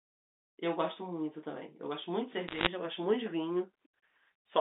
eu gosto muito também. Eu gosto muito de cerveja, eu gosto muito de vinho. Só,